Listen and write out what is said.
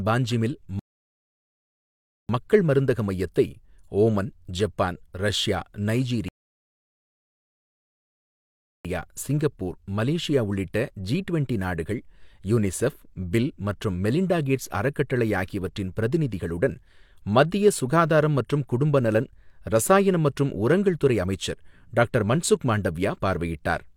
பாஞ்ஜிமில் மக்கள் மருந்தக மையத்தை Oman, Japan, Russia, Nigeria, Singapore, Malaysia உள்ளிட்ட ஜி டுவெண்ட்டி நாடுகள், யுனிசெஃப், பில் மற்றும் மெலிண்டா கேட்ஸ் அறக்கட்டளை ஆகியவற்றின் பிரதிநிதிகளுடன் மத்திய சுகாதாரம் மற்றும் குடும்ப நலன், ரசாயனம் மற்றும் உரங்கள் துறை அமைச்சர் டாக்டர் மன்சுக் மாண்டவியா பார்வையிட்டார்.